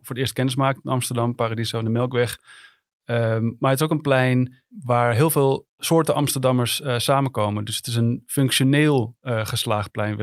het eerst kennis maak in Amsterdam, Paradiso de Melkweg. Ehm, maar het is ook een plein waar heel veel soorten Amsterdammers eh, samenkomen. Dus het is een functioneel eh, geslaagd plein, wil